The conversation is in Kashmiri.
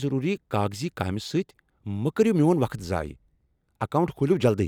ضروری کاغذی کامہِ سۭتۍ مَہ کٔرِو میون وقت ضایع۔ کاونٹ کھولِو جلدی!